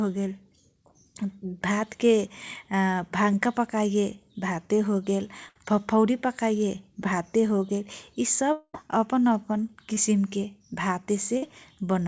होगेल । भातके भन्का पकाइये भाते होगेल भफउरी पकाइये भाते होगेल । इसब अपन अपन किसिमके भातेसे